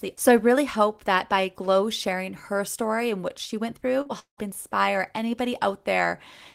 So I really hope that by Glow sharing her story and what she went through will help inspire anybody out there